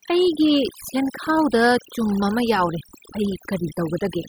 ꯑꯩꯒꯤ ꯁꯦꯟꯈꯥꯎꯗ ꯆꯨꯝ ꯑꯃ ꯌꯥꯎꯔꯦ꯫ ꯑꯩ ꯀꯔꯤ ꯇꯧꯒꯗꯒꯦ?